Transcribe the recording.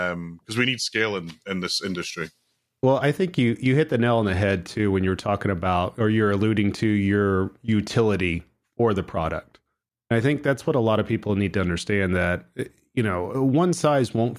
um because we need scale in in this industry well, I think you you hit the nail on the head too when you are talking about or you're alluding to your utility for the product. I think that's what a lot of people need to understand that, eh, you know, one size won't